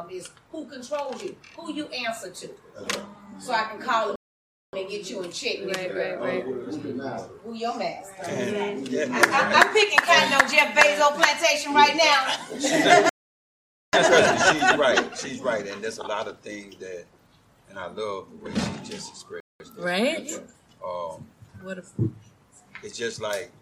is who controls you, who you answer to. So I can call them and get you in check. Right, right, right. Who your master? Yeah. I, am picking kind of Jeff Bezos plantation right now. she's right. She's right, and there's a lot of things that, and I love the way she just expressed it. Right. Um, what a. It's just like